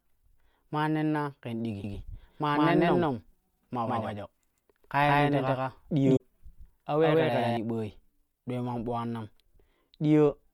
maa nenna ƙen ɗigi maa nennom ma uleji, ka ye ne teka ɗiyaa a ulee ƙe ta yana ɓooi ɗilei man ɓulannam, ɗiya